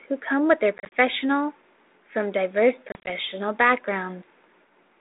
who come with their professional from diverse professional backgrounds.